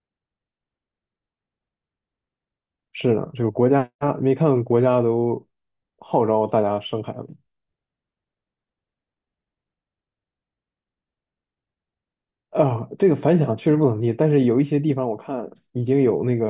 是呢，这个国家没看国家都号召大家生孩子啊，这个反响确实不怎么地，但是有一些地方我看已经有那